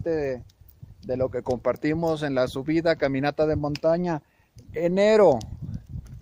parte de, lo que compartimos en la subida Caminata de Montaña, enero